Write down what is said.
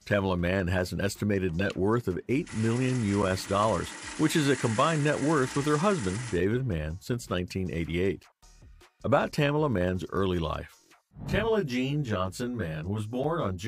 Tamela Mann has an estimated net worth of 8 million US dollars, which is a combined net worth with her husband, David Mann, since 1988. About Tamela Mann's early life. Tamela Jean Johnson Mann was born on June